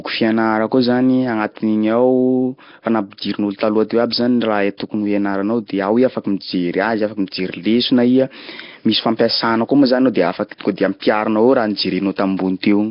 boky fianara koa zany agnatin'igny ao fa nampidirin'olo taloha teo aby zany raha tokony ho ianaranao de ao iha afaky mijery azy, afaky mijery lesona iha, misy fampiasana koa moa zany ao de afaky tonga de ampiharinao ao raha nijerenao tambony teo igny.